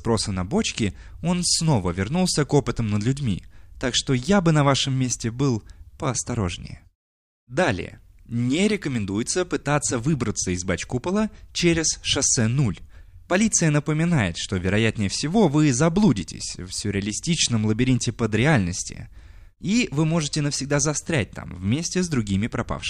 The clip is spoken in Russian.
спроса на бочки он снова вернулся к опытам над людьми, так что я бы на вашем месте был поосторожнее. Далее. Не рекомендуется пытаться выбраться из бачкупола через шоссе 0, Полиция напоминает, что вероятнее всего вы заблудитесь в сюрреалистичном лабиринте под реальности, и вы можете навсегда застрять там вместе с другими пропавшими